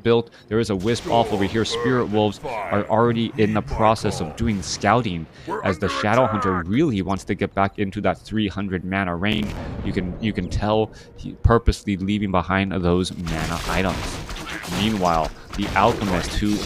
built. There is a Wisp off over here. Spirit Wolves are already in the process of doing scouting as the Shadow Hunter really wants to get back into that 300 mana range. You can, you can tell he purposely leaving behind those mana items. Meanwhile, the alchemist, who is,